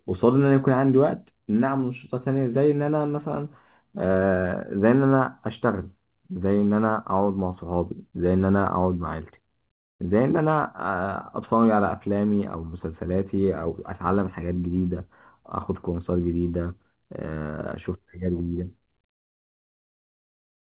قصاد ان انا يكون عندي وقت إن اعمل نشاطات تانية زي ان انا مثلا آه، زي ان انا اشتغل زي ان انا اقعد مع صحابي زي ان انا اقعد مع عيلتي زي ان انا آه، اتفرج على افلامي او مسلسلاتي او اتعلم حاجات جديده اخد كورسات جديده آه، اشوف حاجات جديده